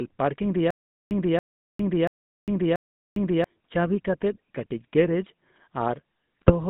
parking ᱨᱮᱭᱟᱜ ᱪᱟᱹᱵᱤ ᱠᱟᱛᱮᱫ ᱠᱟᱹᱴᱤᱡ ᱜᱮᱨᱮᱡᱽ ᱟᱨ ᱴᱚᱦᱚᱞ